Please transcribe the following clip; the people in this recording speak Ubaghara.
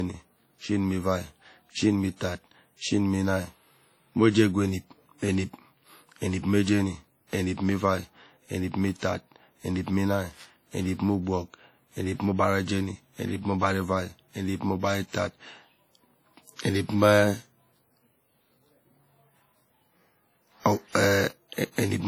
shine ivai shitme itat shinemeinihi ewegwenup enepmejeni emapmeivai enapmeitat enepmejeni enepmeugbog enepme ugbara jehi enepmeugbaraivai enepmeugbara itat enepmee